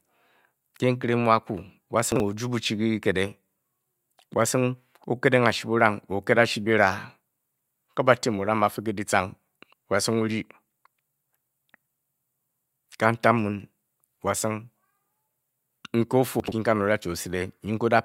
ke nkra mu aku, wasing ooju buchu ke kyikit o-ket ng ashi burang A ba-tyem burang ba-fe ke-dyicang wasing o-ryi i kantik meen. wasing o-fu, okenkan odachi ais o-set nyi nke odapem